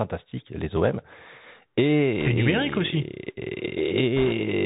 fantastiques, les OM. Et, numériques numérique aussi. Et,